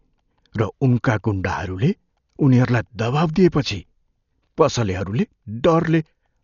र उनका गुन्डाहरूले उनीहरूलाई दबाउ दिएपछि पसलेहरूले डरले